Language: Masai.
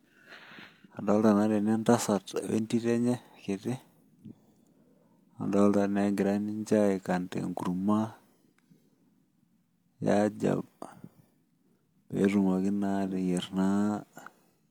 Arolta na tene entasat wenkerai enye kiti nadolta egira aikanda enkurma e aja petumoki na ateyier